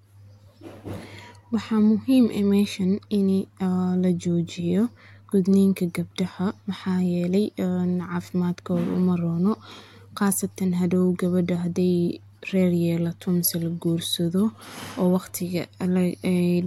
Waxaa muxim eh meshan ini lajojiyo gudninka gebdaxa maxa yeley cafimadkotha umarono qasatan hadow gebeda xadeey rer yelato ama lagursado oo waqtiga